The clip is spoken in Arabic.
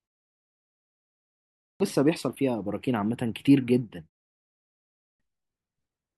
لسه بيحصل فيها براكين عامة كتير جدا